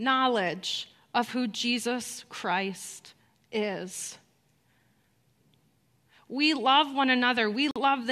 knowledge of who Jesus Christ is. We love one another, we love the